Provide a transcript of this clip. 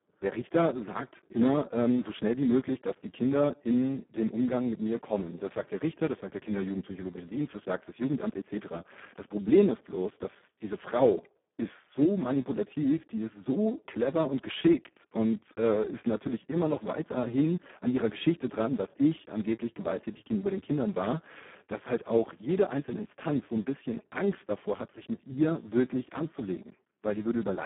Der Richter sagt immer ähm, so schnell wie möglich, dass die Kinder in den Umgang mit mir kommen. Das sagt der Richter, das sagt der Kinderjugendpsychologische Dienst, das sagt das Jugendamt etc. Das Problem ist bloß, dass diese Frau ist so manipulativ, die ist so clever und geschickt und äh, ist natürlich immer noch weiterhin an ihrer Geschichte dran, dass ich angeblich gewalttätig gegenüber den Kindern war, dass halt auch jede einzelne Instanz so ein bisschen Angst davor hat, sich mit ihr wirklich anzulegen, weil die würde über